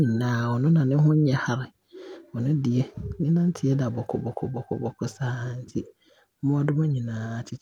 nyinaa ɔno ne ne ho nnyɛ hare. Ɔno deɛ ne nanteɛ da bɔkɔ bɔkɔ bɔkɔ bɔkɔ saaa. Nti mmoadoma nyinaa